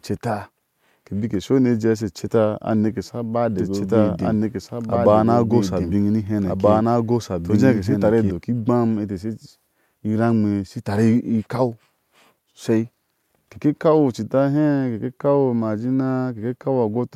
cheta bike shoni a jee she cheta, a neke sha baa dege obeeh edeŋ a baa ana gosha abiŋ ni heneke to uje keshe tare dokɔ i gbam ete she kapa i ramgbe shi tari ikau sho shei. keke kau ucita he keke kaw u majina ke kau a